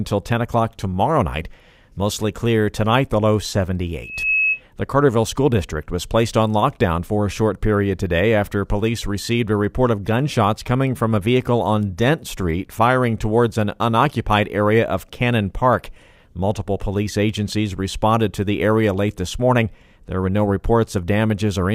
until 10 o'clock tomorrow night. Mostly clear tonight, the low 78. The Carterville School District was placed on lockdown for a short period today after police received a report of gunshots coming from a vehicle on Dent Street firing towards an unoccupied area of Cannon Park. Multiple police agencies responded to the area late this morning. There were no reports of damages or